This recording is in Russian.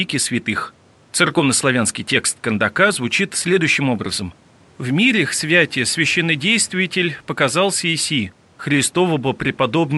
лике святых. Церковнославянский текст кандака звучит следующим образом. «В мире святе священнодействитель показался Иси, Христово бо преподобнее